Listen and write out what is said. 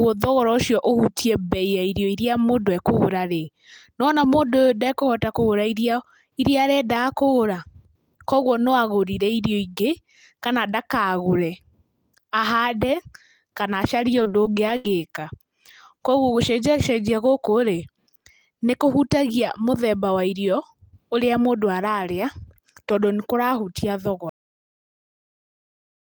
thogora ũcio ũhutie mbei ya irio iria mũndũ ekũgũra-rĩ, nĩ wona mũndũ ũyũ ndakũhota kũgũra irio iria arendaga kũgũra. Koguo no agũrire irio ingĩ kana ndakagũre, ahande kana acarie ũndũ ũngĩ angĩka. Koguo gũcenjecenjia gũkũ nĩkũhutagia mũthemba wa irio ũrĩa mũndũ ararĩa, tondũ nĩkũrahutia thogora,